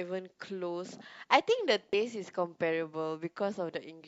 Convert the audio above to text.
even close I think the taste is comparable because of the